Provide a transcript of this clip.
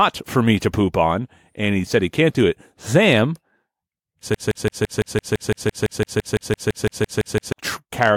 not for me to poop on. And he said he can't do it. Sam said, tr- character